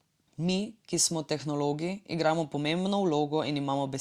Mi, ki smo tehnologi, igramo pomembno vlogo in imamo